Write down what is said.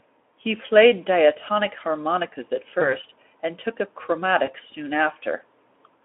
He played diatonic harmonicas at first, and took up chromatic soon after.